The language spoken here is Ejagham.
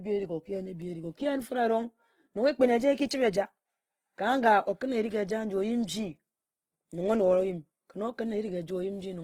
nyen erig-o, oki yen nyen ne erig na nong ekpin eja echibe ejak, ka nga okǝn erig eja oyim nji nong o-nora oyim okǝn erig eja nong